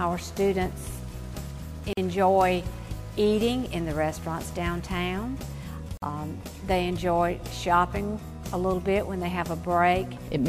our students enjoy eating in the restaurants downtown. Um, they enjoy shopping a little bit when they have a break. It